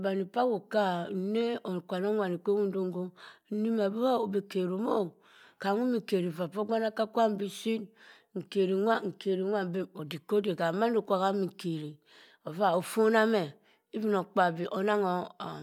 bench pah awoka nne ekwanen kiwo gando inimma otercm oh ka wumuh nkenn eva pam ogbenaka pam ship nkeri nwa nkeri nwam bi odikode kama nun nkeri afoh ofuna mme ogbinokpasi onongho